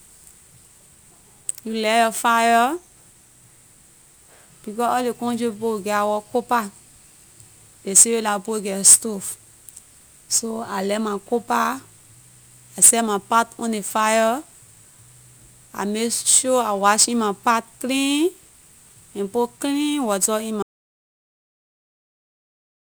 You light yor fire, becor us ley country people we geh our cook pot, ley civilized people geh stove. So I light my cook pot, I set my pot on ley fire I make sure I wash in my pot clean and put clean water in my